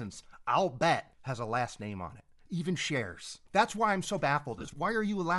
I'll bet, has a last name on it. Even Cher's. That's why I'm so baffled is why are you allowed